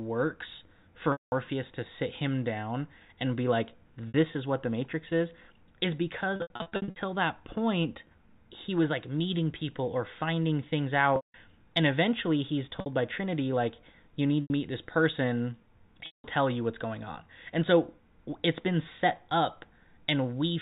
works for Morpheus to sit him down and be like, this is what the Matrix is, is because up until that point, he was like meeting people or finding things out. And eventually he's told by Trinity, like, you need meet this person. tell you what's going on. And so it's been set up and we